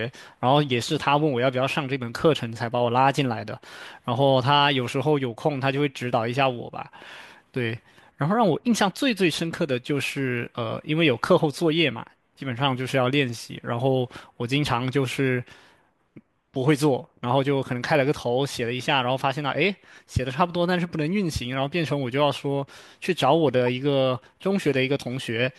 然后也是他问我要不要上这门课程才把我拉进来的，然后他有时候有空他就会指导一下我吧。对，然后让我印象最最深刻的就是，呃，因为有课后作业嘛，基本上就是要练习。然后我经常就是不会做，然后就可能开了个头，写了一下，然后发现了，哎，写的差不多，但是不能运行，然后变成我就要说去找我的一个中学的一个同学，